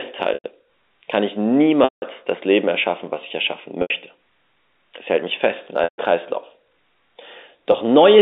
festhalte, kann ich niemals das Leben erschaffen, was ich erschaffen möchte. Es hält mich fest in einem Kreislauf. Doch neues